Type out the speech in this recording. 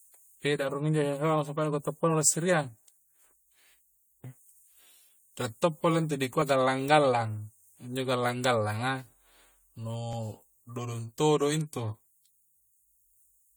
rie tanru rija sempae' ku aa lassiria rie to pole intu dikua gallang-gallang, injo gallang-gallanga nu dulu tudu intu